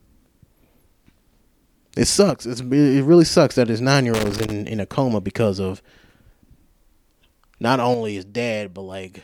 It sucks. It's, it really sucks that his nine year is in, in a coma because of not only his dad, but like